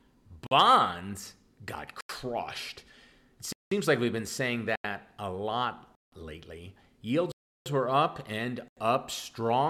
Bonds got crushed. It seems like we've been saying that a lot lately. Yields were up and up strongly